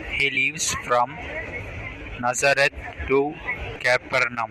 he leaves from Nazareth to Capernaum.